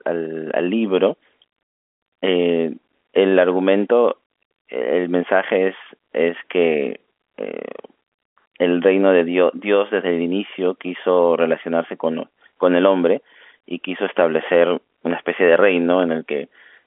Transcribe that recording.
al- al libro eh, el argumento, eh, el mensaje es, es que eh, el reino de Dios, Dios desde el inicio quiso relacionarse con, lo- con el hombre y quiso establecer una especie de reino en el que